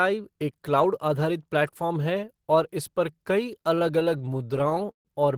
live एक cloud आधारित platform है और इस पर कई अलग अलग मुद्राओं और